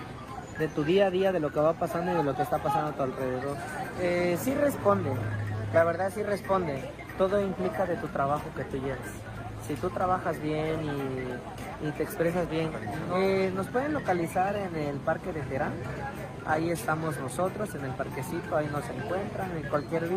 de tu día a día, de lo que va pasando y de lo que está pasando a tu alrededor. Eh, sí responde, la verdad sí responde. Todo implica de tu trabajo que tú lleves. Si tú trabajas bien y, te expresas bien, eh, nos pueden localizar en el Parque de Terán Ahí estamos nosotros en el parquecito, ahí nos encuentran. En cualquier día